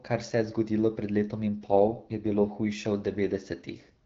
kar se je zgodilo pred letom in pol, je bilo hujše od devetdesetih.